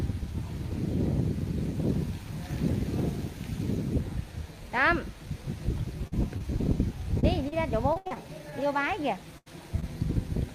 Tâm Đi, đi ra chỗ bố kìa Đi vô bái kìa